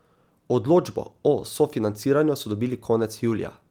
Odločbo o sofinanciranju so dobili konec julija.